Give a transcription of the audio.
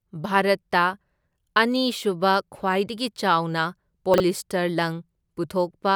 ꯚꯥꯔꯠꯇ ꯑꯅꯤꯁꯨꯕ ꯈ꯭ꯋꯥꯏꯗꯒꯤ ꯆꯥꯎꯅ ꯄꯣꯂꯤꯁꯇꯔ ꯂꯪ ꯄꯨꯊꯣꯛꯄ